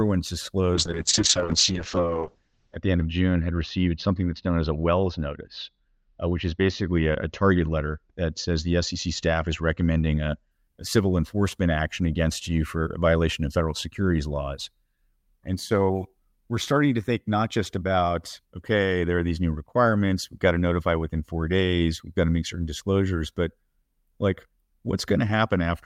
disclosed that its CISO and CFO at the end of June had received something that's known as a Wells notice, uh, which is basically a, a target letter that says the SEC staff is recommending a, a civil enforcement action against you for a violation of federal securities laws. And so we're starting to think not just about, okay, there are these new requirements. We've got to notify within four days. We've got to make certain disclosures, but like what's going to happen after